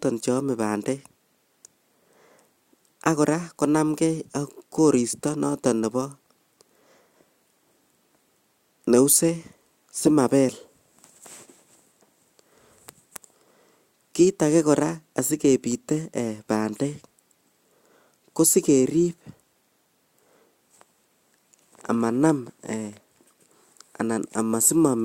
cheome bandek ak koraa konaamngee ok koristo noton nebo neuse simabel, kit ake koraa sikebite bandek kosikerib komanam ee anan